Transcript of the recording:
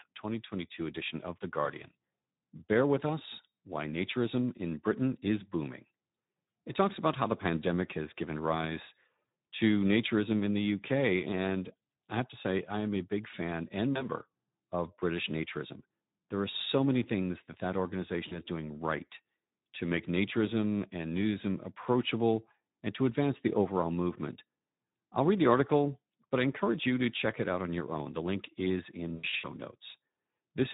2022 edition of The Guardian. Bear with us Why Naturism in Britain is Booming. It talks about how the pandemic has given rise to naturism in the UK, and I have to say, I am a big fan and member of British naturism. There are so many things that that organization is doing right to make naturism and nudism approachable and to advance the overall movement. I'll read the article, but I encourage you to check it out on your own. The link is in the show notes. This